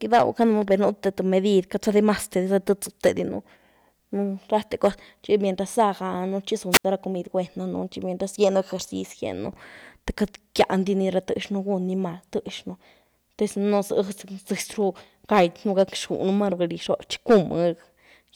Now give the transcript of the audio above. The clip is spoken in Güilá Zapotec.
ghydaw canu per nu’ th medid queity za demaste di za tedyzu tezanu rate coz, xi mientras zaa ganu, xi zun za ra comid guen danun xi mientras gyenu garzizy gyenu, te cat gyandinii ra te’xnu guni mal te’xnu, te zino’ zy zëzy ru gatynu gac’xunu maru gal gyex roo ru ¿xi cun mëly